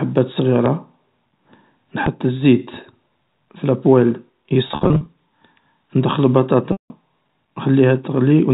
حبات صغيرة، انحط الزيت في لابوال يسخن، اندخل البطاطا انخليها تخلي و